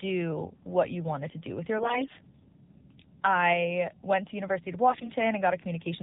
do what you wanted to do with your life. I went to University of Washington and got a communications